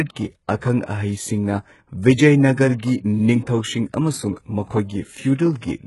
ꯑꯈꯪ ꯑꯍꯩꯁꯤꯡꯅ ꯕꯤꯖꯌꯥꯅꯒꯔꯒꯤ ꯅꯤꯡꯊꯧꯁꯤꯡ ꯑꯃꯁꯨꯡ ꯃꯈꯣꯏꯒꯤ ꯐ꯭ꯌꯨꯗꯜꯒꯤ